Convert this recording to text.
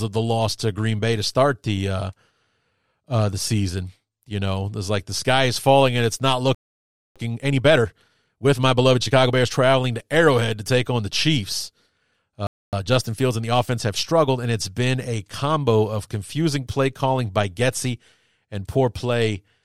of the loss to Green Bay to start the uh, uh, the season. You know, there's like the sky is falling and it's not looking any better with my beloved Chicago Bears traveling to Arrowhead to take on the Chiefs. Uh, Justin Fields and the offense have struggled, and it's been a combo of confusing play calling by Getsy and poor play